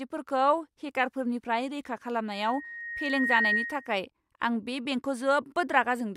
फोरमायथिफोरखौ हेकारफोरनिफ्राय रैखा खालामनायाव फेलें जानायनि थाखाय आं बे बेंकखौ जोबोद रागा जोंदों!